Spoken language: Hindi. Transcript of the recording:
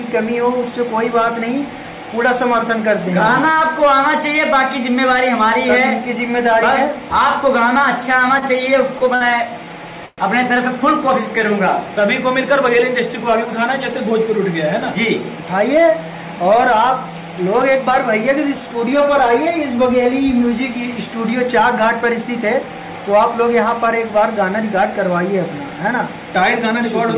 कमी हो उससे कोई बात नहीं पूरा समर्थन करते हैं गाना आपको आना चाहिए बाकी जिम्मेवारी हमारी है की जिम्मेदारी है आपको गाना अच्छा आना चाहिए उसको मैं अपने तरफ से फुल कोशिश करूंगा सभी को मिलकर बघेल इंडस्ट्री को आगे उठाना जैसे भोजपुर उठ गया है ना जी उठाइए और आप लोग एक बार भैया के स्टूडियो पर आइए इस बघेली म्यूजिक स्टूडियो चार घाट पर स्थित है तो आप लोग यहाँ पर एक बार गाना रिकॉर्ड करवाइए अपना है ना टाइट गाना रिकॉर्ड होता